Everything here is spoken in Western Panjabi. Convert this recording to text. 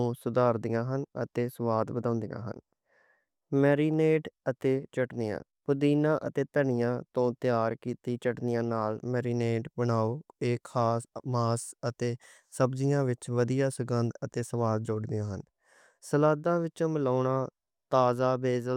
سدھار دیان ہن اتے سواد وداؤندیاں ہن۔ مرینیٹ اتے چٹنیاں، پودینا اتے دھنیا توں تیار کیتیاں چٹنیاں نال مرینیٹ بناو، اک خاص ماس اتے سبزیاں وِچ ودیا سُگندھ اتے سواد جوڑدی ہن۔ سلاداں وِچ ملاونا تازہ بیزل،